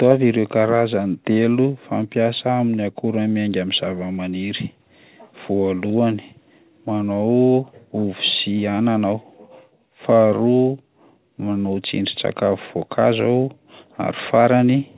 avy ireo karazany telo fampiasa amin'ny akora miainga amin'ny zava-maniry: voalohany, manao ovy anana aho; faharoa, manao tsindrin-tsakafo voankazo aho ary farany,